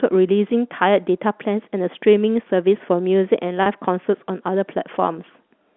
releasing tiered data plans and a streaming service for music and live concerts on other platforms